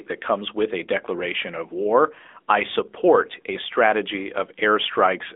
that comes with a declaration of war. I support a strategy of airstrikes